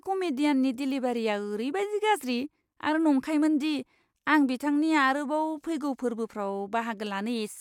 कमेडियाननि डेलिभारिआ ओरैबायदि गाज्रि आरो नंखायमोन दि आं बिथांनि आरोबाव फैगौ फोर्बोआव बाहागो लानो